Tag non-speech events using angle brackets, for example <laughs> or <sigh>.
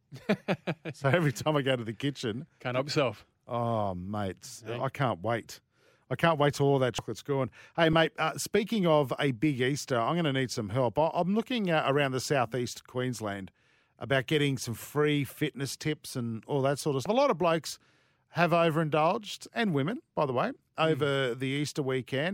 <laughs> so every time I go to the kitchen, can't help yourself. Oh, mate, hey. I can't wait. I can't wait till all that chocolate's gone. Hey, mate, uh, speaking of a big Easter, I'm going to need some help. I- am looking uh, around the southeast Queensland about getting some free fitness tips and all that sort of stuff. A lot of blokes have overindulged, and women, by the way, hmm. over mm. the Easter weekend.